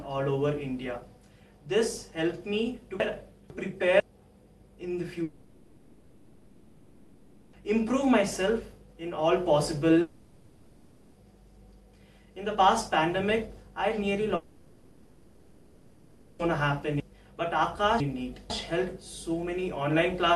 all over India. This helped me to prepare in the future improve myself in all possible In the past pandemic, I nearly lost going to happen in NEET. But Aakash held so many online